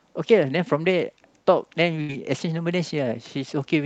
okay lah then from there talk then we exchange number then ya she's okay